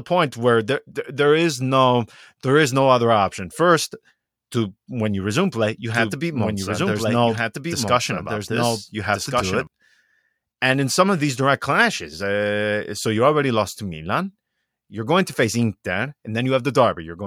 point where there, there is no there is no other option. First, to when you resume play, you have to beat Monza. There's no discussion about this. You have to do it. And in some of these direct clashes, uh, so you already lost to Milan. You're going to face Inter, and then you have the derby. You're going